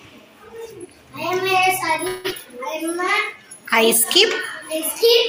I am a sorry. I am a. I skip. I skip